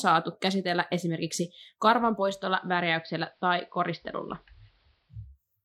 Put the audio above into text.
saatu käsitellä esimerkiksi karvanpoistolla, värjäyksellä tai koristelulla.